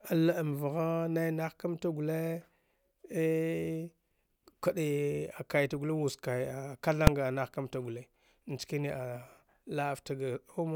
la’amvgha nai na kamta gle kaɗee a kaite guli wuz kai a kathang a nah kamta gule nchkani a la’a fta ga omu